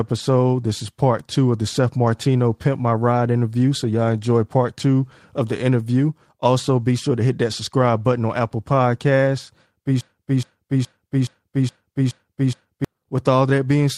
episode, this is part two of the Seth Martino Pimp My Ride interview. So y'all enjoy part two of the interview. Also, be sure to hit that subscribe button on Apple Podcasts. Be With all that being